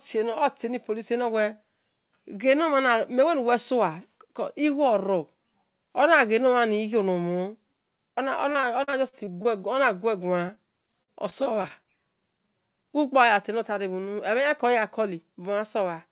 nomhani sola enomhan sola